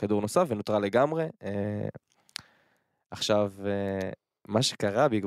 כדור נוסף ונוטרל לגמרי. אה, עכשיו, אה, מה שקרה בעקבות